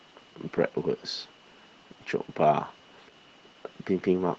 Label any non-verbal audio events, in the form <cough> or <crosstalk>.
Bratwurst Jokbal <noise> Bibimbap